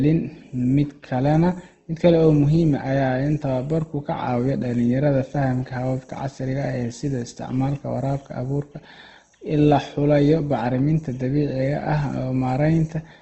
midkalo muhim aya inu tawabarka kacawiya dalanyaradha fahanka ee casriga sidha isticmalka qoralka aburka ila laxulayo bacraminta dabiciga ah oo mareynta